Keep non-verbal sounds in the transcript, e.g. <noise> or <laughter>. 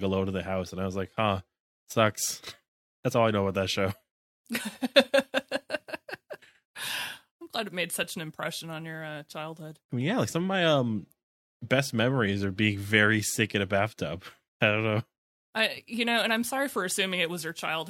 alone to the house, and I was like, huh, sucks. That's all I know about that show. <laughs> I'm glad it made such an impression on your uh, childhood. I mean, yeah, like some of my um best memories are being very sick in a bathtub. <laughs> I don't know. I, you know, and I'm sorry for assuming it was her childhood.